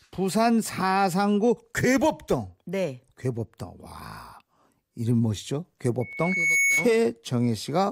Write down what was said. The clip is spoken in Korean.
부산 사상구 괴법동. 네. 괴법동. 와. 이름 무엇죠 괴법동. 괴법동. 최정혜 씨가